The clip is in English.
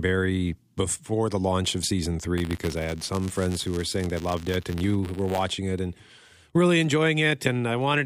Barry before the launch of season three because I had some friends who were saying they loved it and you were watching it and really enjoying it and I wanted